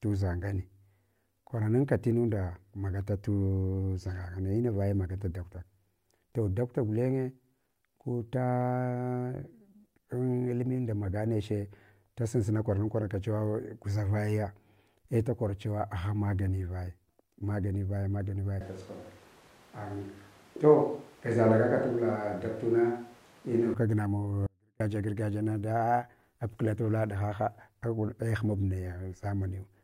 tunzangane, kwa runanka tinunda magata tuʒangh ngne, inavaya magata doctor. To doctor gulnye, ku ta am uiminda maganeche da sunsuna kwarabakwara ka chewa guʒa vayaya, ei da kor chewa agha magami vaya, magani vaya magani vaya magani vaya, magani vaya, magani vaya da sukwataka a wunka. To gaza lagaka tubla doctor na mawa gargajiya gargajiyana da apkla davla ɗigha gha agol ei hmab naya zamani yau,